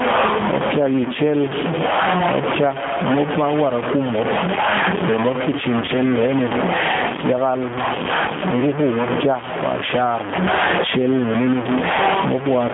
kya yi chel mop kya bi mop ba war a kom mop pe mop ki cin chel nde yakal ngu ku mop kya kwa shar chel mɨ ni mop wa